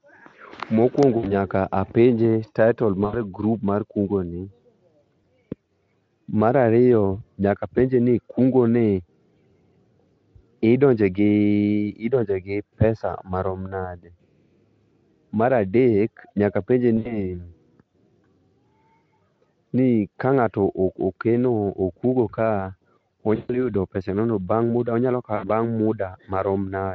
Mokuongo nyaka apenje title grup mar kungoni. Mar ariyo nyaka apenje ni kungoni idonje gi idonje gi pesa marom nade. Mar adek, nyaka apenje nika ng'ato okeno okungo ka oyudo pesaneno onyalo yude bang' muda marom nade.